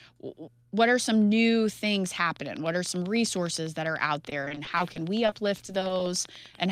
what are some new things happening? What are some resources that are out there and how can we uplift those and how can